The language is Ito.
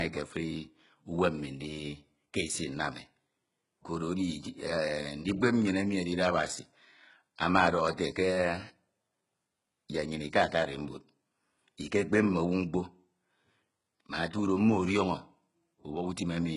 ke efuri uwem me ndika isi nnam e. Koro edi ndikpep nnyin enu edide Asabi ama ọdọhọlete ke yak nnyun lka ke arumbud ikekpep mme owu mkpo mak etudo mmo ọdiọñọ ubok utim